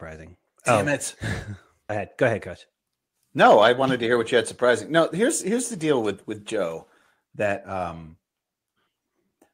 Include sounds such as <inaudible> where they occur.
surprising. Damn oh. it. <laughs> ahead. Go ahead, coach. No, I wanted to hear what you had surprising. No, here's here's the deal with with Joe that um